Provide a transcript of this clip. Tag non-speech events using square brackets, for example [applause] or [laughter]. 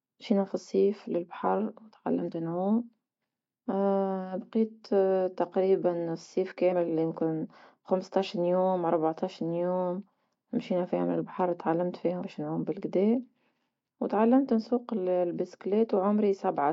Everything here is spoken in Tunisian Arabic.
مشينا في صيف للبحر وتعلمت نعوم، [hesitation] بقيت [hesitation] تقريبا الصيف كامل يمكون خمسة عشر يوم اربعة عشر يوم مشينا فيهم للبحر وتعلمت فيهم باش نعوم بالقدا، وتعلمت نسوق البسكلات وعمري سبع